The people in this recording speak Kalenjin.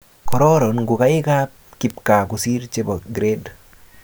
kororon ngokaikab kipgaa kosiir chebo gred